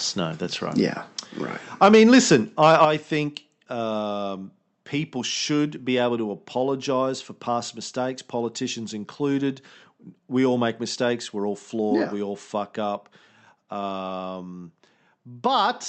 No, that's right. Yeah, right. I mean, listen, I, I think um, people should be able to apologise for past mistakes, politicians included. We all make mistakes. We're all flawed. Yeah. We all fuck up. Um, but